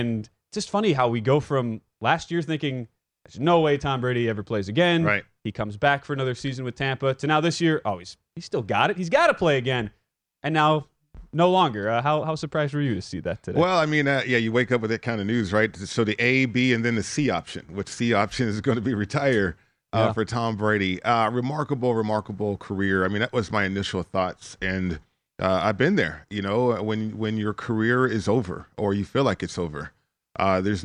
And just funny how we go from last year thinking there's no way Tom Brady ever plays again. Right. He comes back for another season with Tampa to now this year. Oh, he's, he's still got it. He's got to play again. And now no longer. Uh, how how surprised were you to see that today? Well, I mean, uh, yeah, you wake up with that kind of news, right? So the A, B, and then the C option, which C option is going to be retire uh, yeah. for Tom Brady. Uh, remarkable, remarkable career. I mean, that was my initial thoughts, and uh, I've been there. You know, when when your career is over or you feel like it's over, uh, there's